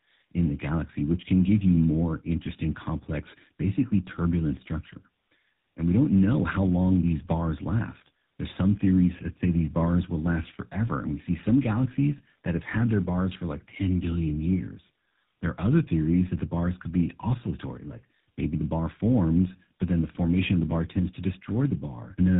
in the galaxy, which can give you more interesting, complex, basically turbulent structure. And we don't know how long these bars last. There's some theories that say these bars will last forever. And we see some galaxies that have had their bars for like 10 billion years. There are other theories that the bars could be oscillatory, like maybe the bar forms, but then the formation of the bar tends to destroy the bar. And then